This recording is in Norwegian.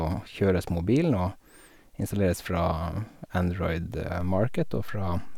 og kjøres på mobilen og installeres fra Android Market og fra